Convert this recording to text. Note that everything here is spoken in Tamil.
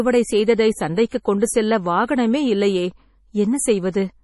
அறுவடை செய்ததை சந்தைக்கு கொண்டு செல்ல வாகனமே இல்லையே. என்ன செய்வது..